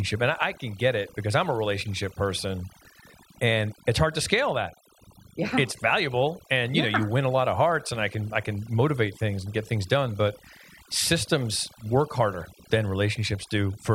And I, I can get it because I'm a relationship person and it's hard to scale that. Yeah. It's valuable and you yeah. know you win a lot of hearts and I can I can motivate things and get things done, but systems work harder than relationships do for